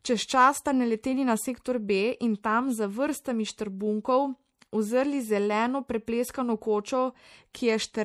Čez čas sta naleteli na sektor B in tam, za vrstami štrbunkov, uzrli zeleno prepleskano kočo, ki je